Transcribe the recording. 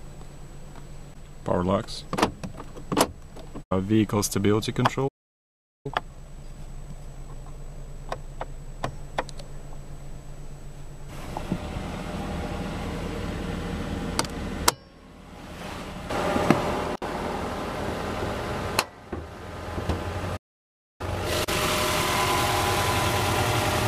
power locks, uh, vehicle stability control.